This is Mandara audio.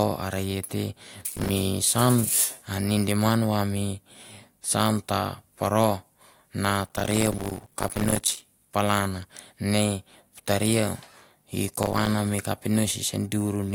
are i te mi saun a a nidim ngan va mi saun ta poro na taria bu kapinots palan ne taria kovana mi kapinots se dur